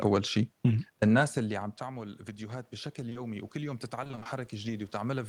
اول شيء الناس اللي عم تعمل فيديوهات بشكل يومي وكل يوم تتعلم حركه جديده وتعملها فيديو